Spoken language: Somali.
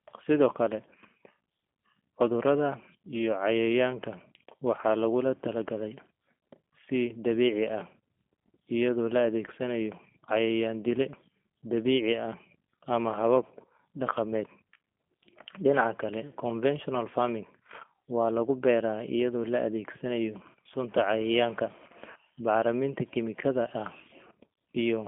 sethakali cuthurada iyo cayayanga waxalagu talaagalay si dabeeci ah eyado la adegsanayo cayayandele dabeeci. Ah amah habab daqameet denacakali convectional farming walagu beeraha eyado la adegsaday sunta cayayanga macariminta kimekatha aah iyo